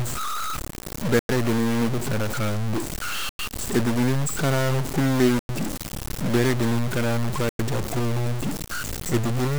bere giniŋ nugu tandra kaandi. Ediginiŋ kanaanu kulley ti, bere giniŋnu kaa jaa kulley ti, ediginin